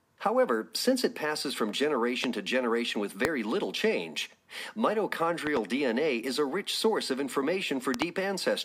However, since it passes from generation to generation with very little change, mitochondrial DNA is a rich source of information for deep ancestry,